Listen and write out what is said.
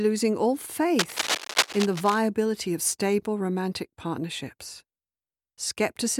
losing all faith in the viability of stable romantic partnerships. Skepticism